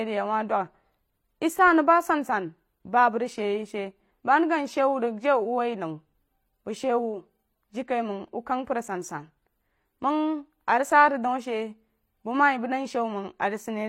ri awa dəng ye sah nəng ba sa sansan ba a bəng rig she yi shi bəng ma rig gong she wu rig jei wu woi nau bəng she wu jirikaiməg wu kang mpər asansan məng a rig sah rig dau a she bəng ma yi bəng dan she wu mdng a rig sid ni